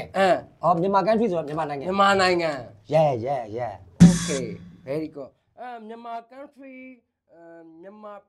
ံအမ်အော်မြန်မာ country ဆိုတာမြန်မာနိုင်ငံမြန်မာနိုင်ငံ yeah yeah yeah okay very good အဲမြန်မာ country မြန်မာ